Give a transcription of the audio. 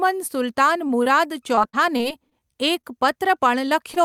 સુલતાન Murad ચોથા ને એક પત્ર પણ લખ્યો